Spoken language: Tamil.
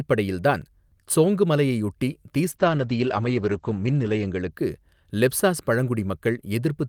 அடிப்படையில்தான் த்ஸோங்கு மலையையொட்டி தீஸ்தா நதியில் அமையவிருக்கும் மின்நிலையங்களுக்கு லெப்ஸாஸ் பழங்குடி மக்கள் எதிர்ப்பு